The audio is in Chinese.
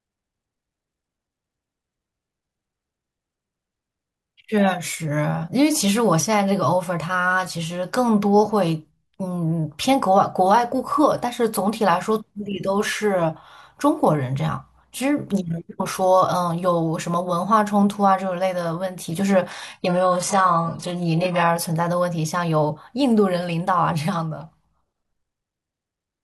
确实，因为其实我现在这个 offer 它其实更多会，嗯，偏国外国外顾客，但是总体来说总体都是中国人这样。其实也没有说，嗯，有什么文化冲突啊这种类的问题，就是也没有像就是你那边儿存在的问题，像有印度人领导啊这样的。